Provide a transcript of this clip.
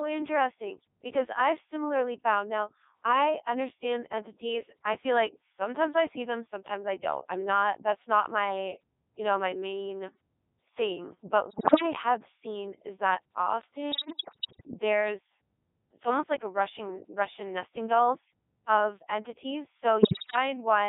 interesting because I've similarly found now I understand entities. I feel like sometimes I see them, sometimes I don't. I'm not, that's not my, you know, my main thing. But what I have seen is that often there's, it's almost like a Russian, Russian nesting dolls of entities. So you find one